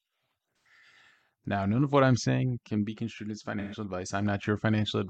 Now, none of what I'm saying can be construed as financial advice. I'm not your financial